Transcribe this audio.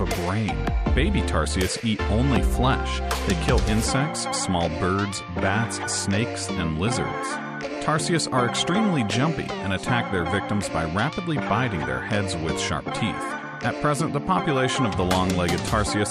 a brain. Baby Tarsius eat only flesh. They kill insects, small birds, bats, snakes, and lizards. Tarsius are extremely jumpy and attack their victims by rapidly biting their heads with sharp teeth. At present, the population of the long-legged Tarsius